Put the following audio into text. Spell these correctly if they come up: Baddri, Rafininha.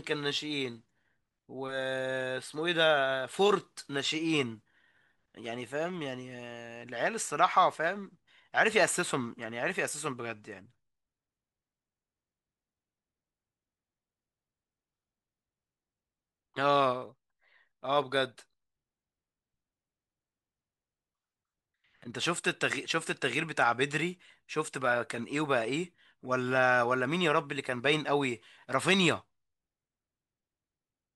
كان ناشئين واسمه ايه ده فورت ناشئين يعني فاهم يعني آه، العيال الصراحة فاهم عارف يأسسهم يعني عارف يأسسهم بجد يعني اه اه بجد انت شفت التغيير شفت التغيير بتاع بدري شفت بقى كان ايه وبقى ايه ولا ولا مين يا رب اللي كان باين قوي رافينيا